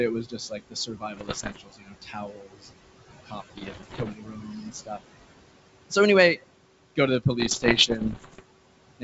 it was just like the survival essentials, you know, towels and coffee and Toblerone and stuff. So anyway, go to the police station